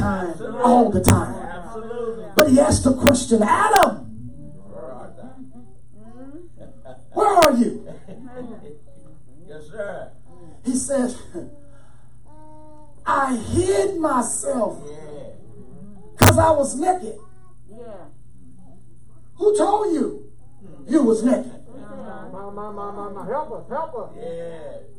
time, Absolutely. all the time. Absolutely. But he asked the question, Adam, where are you? Yes, sir. He says, I hid myself because I was naked. Yeah. Who told you you was naked? My, my, my, my, Help us, help us. Yeah,